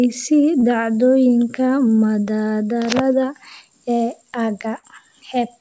ogeysii dhacdooyinka madadaalada ee aagga xeebta